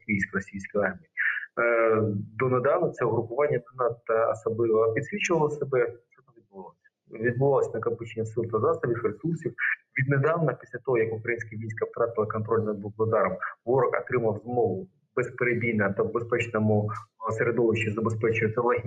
військ російської армії. Е, донедавна це угрупування не надто особливо підсвічувало себе. Що там відбувалося? відбувалося на капучення сил та засобів ресурсів. Віднедавна, після того як українське військо втратило контроль над Буклодаром, ворог отримав змогу безперебійно та в безпечному середовищі забезпечувати